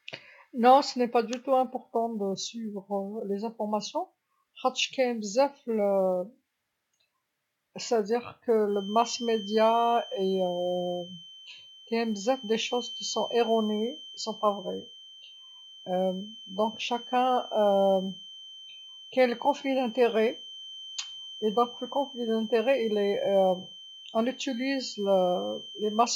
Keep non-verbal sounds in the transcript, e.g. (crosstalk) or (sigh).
لا مشي قاع مهمه باش تبع الأخبار، خاطش كاين بزاف ل (hesitation) يعني وسائل الإعلام و (hesitation) كاين بزاف صوالح خاطئين مشي صحاح، علابيها كل واحد (hesitation) كاين تضارب المصالح، إذا في تضارب المصالح نستخدمو وسائل الإعلام لمصالح